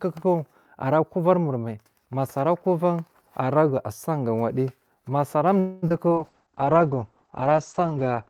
ara kovari mur mai masu ara kuvan aragu asarin ga wadiyyi masu ara dugu aragu a saringa